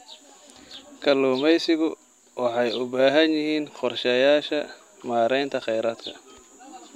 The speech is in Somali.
Kalluumaysigu waxay u baahan yihiin qorshayaasha maaraynta khayraadka.